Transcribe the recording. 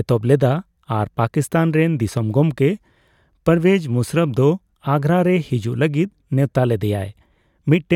ᱮᱛᱦᱚᱵ ᱞᱮᱫᱟ ᱟᱨ ᱯᱟᱠᱤᱥᱛᱷᱟᱱ ᱨᱮᱱ ᱫᱤᱥᱚᱢ ᱜᱚᱢᱠᱮ ᱯᱟᱨᱵᱷᱮᱡ ᱢᱩᱥᱟᱨᱯᱷ ᱫᱚ ᱟᱜᱨᱟᱨᱮ ᱦᱤᱡᱩᱜ ᱞᱟᱹᱜᱤᱫ ᱱᱮᱣᱛᱟ ᱞᱮᱫᱮᱭᱟᱭ ᱢᱤᱫᱴᱮᱱ